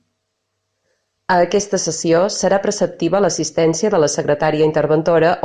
A aquesta sessió, serà preceptiva l'assistència de la Secretària-interventora